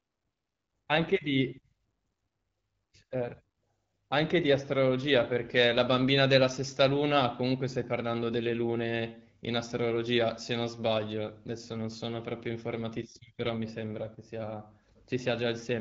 Anche di... certo. Anche di astrologia, perché la bambina della sesta luna, comunque stai parlando delle lune in astrologia, se non sbaglio. Adesso non sono proprio informatissimo, però mi sembra che sia, ci sia già il seme